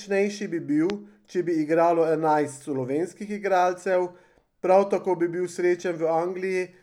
Najsrečnejši bi bil, če bi igralo enajst slovenskih igralcev, prav tako bi bil srečen v Angliji,